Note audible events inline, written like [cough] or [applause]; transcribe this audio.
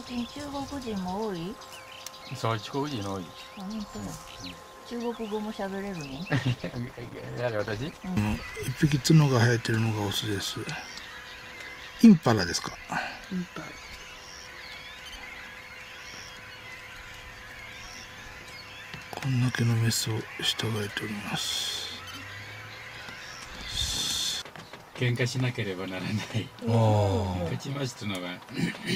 近中国人も多い。そう、中国人多い。本当。中国語も喋れるの誰 [laughs] 私、うん、一匹角が生えてるのがオスですインパラですかインパラこんだけのメスを従えております喧嘩しなければならない勝ちましたのは